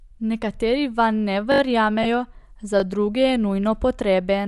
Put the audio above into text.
Nekateri vanj ne verjamejo, za druge je nujno potreben.